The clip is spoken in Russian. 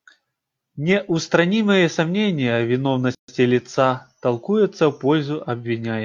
Неустранимые сомнения в виновности лица толкуются в пользу обвиняемого.